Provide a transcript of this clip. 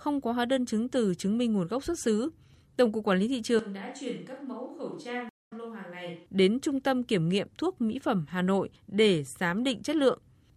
không có hóa đơn chứng từ chứng minh nguồn gốc xuất xứ. Tổng cục Quản lý thị trường đã chuyển các mẫu khẩu trang lô hàng này đến Trung tâm kiểm nghiệm thuốc mỹ phẩm Hà Nội để giám định chất lượng.